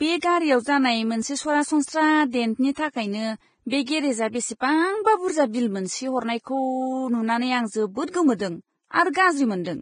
बे गारिआव जानाय मोनसे सरासनस्रा डेन्टनि थाखायनो बे गेरेजा बेसेबांबा बुर्जा बिल मोनसे हरनायखौ नुनानै आं जोबोद गोमोदों आरो गाज्रि मोनदों।